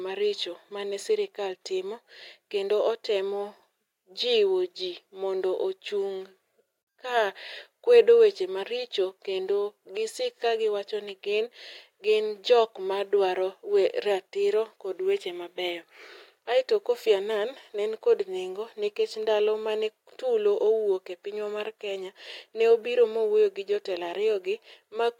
maricho mane sirikal timo. Kendo otemo jiwo ji mondo ochung' ka kwedo weche maricho kendo gi sik ka giwacho ni gin, gin jok madwaro we ratiro kod weche mabeyo. Aeto Kofi Annan ne en kod nengo nikech ndalo ma ne tulo owuok e pinywa mar Kenya, ne obiro mowuoye gi jotelo ariyo gi ma